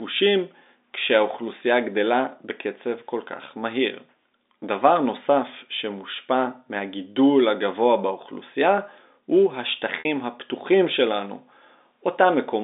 בביקושים כשהאוכלוסייה גדלה בקצב כל כך מהיר. דבר נוסף שמושפע מהגידול הגבוה באוכלוסייה הוא השטחים הפתוחים שלנו. אותם